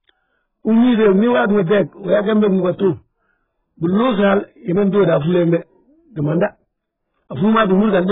unñine ndi waati ma teeg. Uyaa gembe gdúbatu, uluus hal hi ma ntóodi afúli hembe, gimanda; Afúli maa ttin húri ganti